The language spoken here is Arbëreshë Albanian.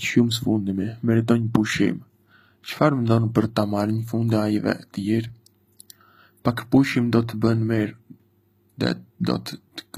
shumë së fundmi... meriton një pushim. Çfarë mendon për të marrë një fundjavë të lirë? Pak pushim do të të bënte mirë dhe do të të